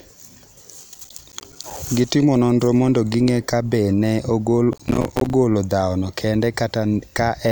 Gitimo nonro mondo ging’e ka be ne ogolo dhawono kende kata ka